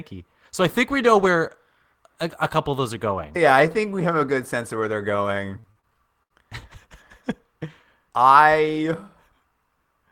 panky. So I think we know where a, a couple of those are going. Yeah, I think we have a good sense of where they're going. I